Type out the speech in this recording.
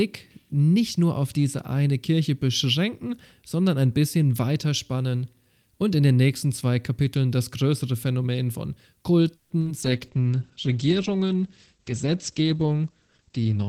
Blick nicht nur auf diese eine Kirche beschränken, sondern ein bisschen weiter spannen und in den nächsten zwei Kapiteln das größere Phänomen von Kulten, Sekten, Regierungen, Gesetzgebung, die